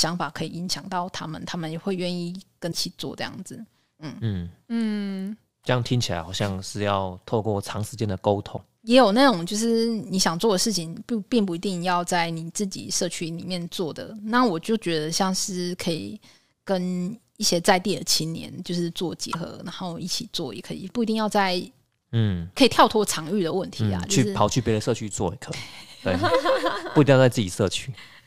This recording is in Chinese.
想法可以影响到他们，他们也会愿意跟起做这样子。嗯嗯嗯，这样听起来好像是要透过长时间的沟通哦。也有那种，就是你想做的事情，并并不一定要在你自己社区里面做的。那我就觉得，像是可以跟一些在地的青年，就是做结合，然后一起做也可以，不一定要在嗯，可以跳脱场域的问题啊，就是跑去别的社区做也可对，不一定要在自己社区，